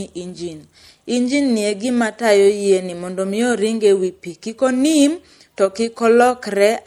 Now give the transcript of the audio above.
ni injin, injin ni egima tayo yieni mondo mi oring ewi pii kik onim to kik olokre